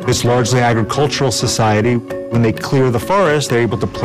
it's largely agricultural society. When they clear the forest, they're able to